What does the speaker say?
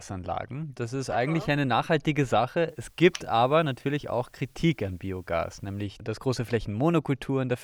Biogasanlagen. Das ist eigentlich mhm. eine nachhaltige Sache. Es gibt aber natürlich auch Kritik an Biogas, nämlich dass große Flächen Monokulturen dafür